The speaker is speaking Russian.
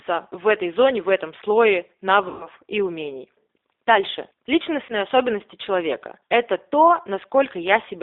в этой зоне, в этом слое навыков и умений. Дальше. Личностные особенности человека. Это то, насколько я себя